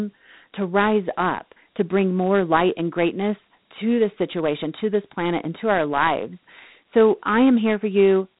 to rise up, to bring more light and greatness to this situation, to this planet, and to our lives. So I am here for you